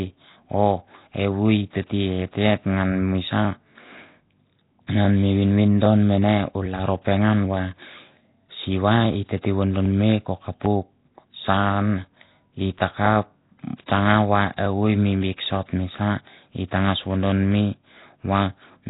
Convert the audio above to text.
o evoi tete hethet ngan mi sa. Ian mi vinvindon mane u lalro pengan va siva i tete vodonme ko ka puk sa an i ta kap tsanga ve evoi mi biksot misa, i tangas vodonme va